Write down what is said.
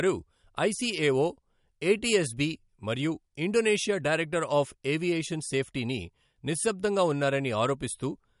వారు ICAO, ATSB మరియు Indonesia director of aviation సేఫ్టీని నిశ్శబ్దంగా ఉన్నారని ఆరోపిస్తూ,